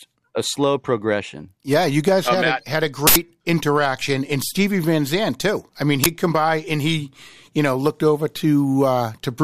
a slow progression. Yeah, you guys oh, had a, had a great interaction, and Stevie Van Zandt too. I mean, he'd come by and he, you know, looked over to uh, to